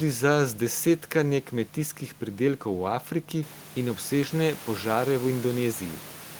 za zdesetkanje kmetijskih pridelkov v Afriki in obsežne požare v Indoneziji.